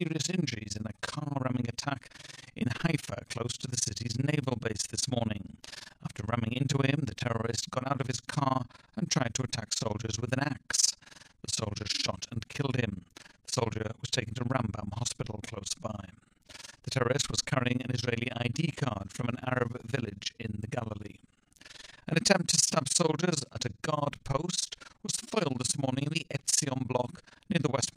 serious injuries in a car ramming attack in Haifa, close to the city's naval base this morning. After ramming into him, the terrorist got out of his car and tried to attack soldiers with an axe. The soldier shot and killed him. The soldier was taken to Rambam Hospital close by. The terrorist was carrying an Israeli ID card from an Arab village in the Galilee. An attempt to stab soldiers at a guard post was foiled this morning in the Etzion block near the West